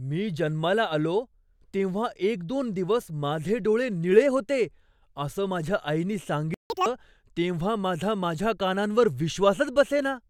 मी जन्माला आलो तेव्हा एक दोन दिवस माझे डोळे निळे होते असं माझ्या आईनी सांगितलं तेव्हा माझा माझ्या कानांवर विश्वासच बसेना.